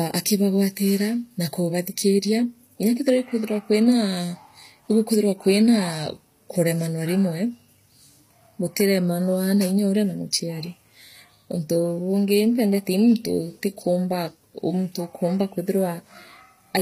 akibagwatiraa na kubaathikiria inya ikwithirwa kwinaa igukwitirwaa kwina kuremanwa rimwe gutiremanwo nainyoria naa muchiari untu bungi mpendete ii muntu utikuumba u muntu ukumba kwithirwa